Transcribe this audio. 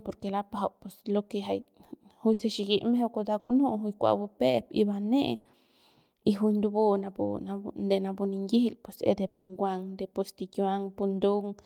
porque lapajau lo que juy se xiki mejeu kutau kunju juy kua bupe'ep y bane y ju ndubu de napu ninyijil pues de nguang de pu stikiuang pu ndung